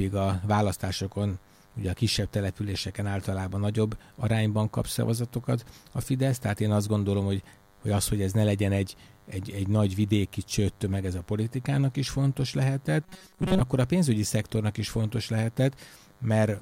a választásokon ugye a kisebb településeken általában nagyobb arányban kap szavazatokat a Fidesz, tehát én azt gondolom, hogy, hogy az, hogy ez ne legyen egy egy, egy nagy vidéki meg ez a politikának is fontos lehetett, ugyanakkor a pénzügyi szektornak is fontos lehetett, mert